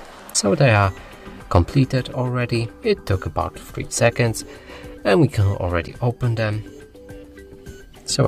So they are completed already. It took about 3 seconds and we can already open them. So